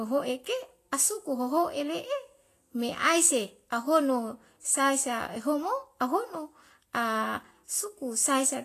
hoho'eke asuka hoho'e le'e me aise ahono sai sa ehomo ahono a suka sai